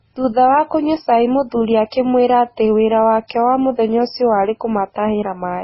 Thutha wa kũnyua cai mũthuri akĩmwĩra atĩ wĩra wake wa mũthenya ũcio warĩ kũmatahĩra maaĩ.